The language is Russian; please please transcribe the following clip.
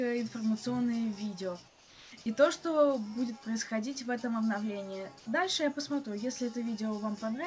информационное видео. И то, что будет происходить в этом обновлении. Дальше я посмотрю, если это видео вам понравится,